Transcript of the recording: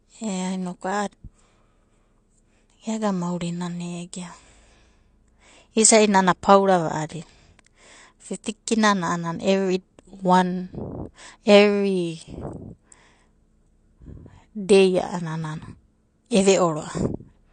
Ea inoku iagana maonna ege. Isai nana'a paora paora a'adina. Fifti kina na anana evri wan, evri dai anana eveo roava,